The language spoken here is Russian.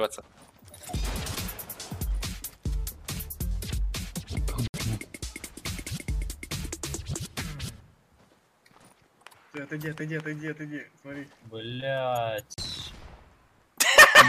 поиздеваться. Ты, отойди, отойди, отойди, отойди, смотри. Блять.